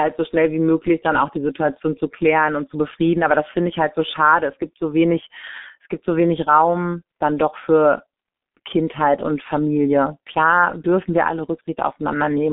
halt so schnell wie möglich dann auch die Situation zu klären und zu befrieden. Aber das finde ich halt so schade. Es gibt so wenig, es gibt so wenig Raum dann doch für Kindheit und Familie. Klar dürfen wir alle Rücksicht aufeinander nehmen